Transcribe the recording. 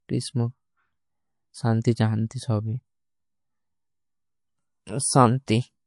ପିସ୍ସ। ମୁଝ ଶାଂତୀ ଚାହାଂତୀ ସଭୀ ସଂତୀ।